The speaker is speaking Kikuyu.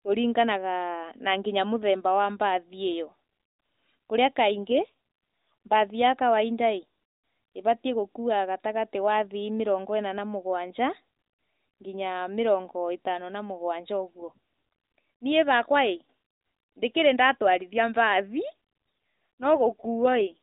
ũringanaga nginya na mũthemba wa mbathi ĩyo kũrĩa kaingĩ mbathi ya kawaida ĩbatie gũkua gatagatĩ ka athii mĩrongo ĩna na mũgwanja nginya mĩrongo ĩtano na mũgwanja ũguo. Niĩ hakwa ĩ ndikĩrĩ ndatwarithia mbathi no gũkuo